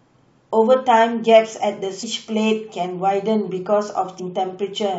over time gaps at the switch plate can widen because of in temperature